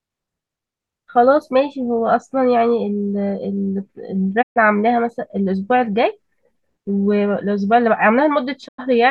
خلاص ماشي هو اصلا يعني ال... ال... الرحله عاملاها مثلا الاسبوع الجاي والاسبوع اللي بعد- عاملاها لمده شهر يعني